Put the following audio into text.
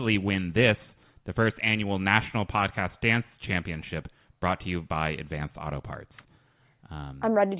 win this, the first annual National Podcast Dance Championship, brought to you by Advanced Auto Parts. Um, I'm ready